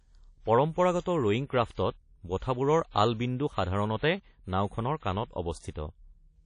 পৰম্পৰাগত ৰয়িং ক্ৰাফ্টত ব'ঠাবোৰৰ আল বিন্দু সাধাৰণতে নাওখনৰ কাণত অৱস্থিত।